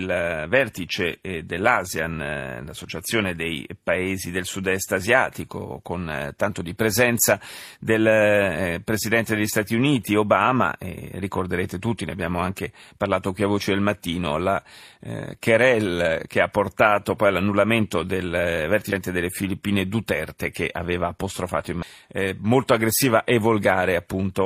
vertice eh, dell'ASEAN, eh, l'associazione dei paesi del sud-est asiatico, con eh, tanto di presenza del presidente degli Stati Uniti, Obama, e ricorderete tutti, ne abbiamo anche parlato qui a Voce del Mattino, la eh, querel che ha portato poi all'annullamento del vertice presidente delle Filippine Duterte che aveva apostrofato in eh, molto aggressiva e volgare appunto